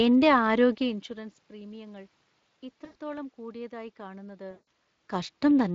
എന്‍റെ ആരോഗ്യ ഇൻഷുറൻസ് പ്രീമിയങ്ങൾ ഇത്രത്തോളം കൂടിയതായി കാണുന്നത് കഷ്ടം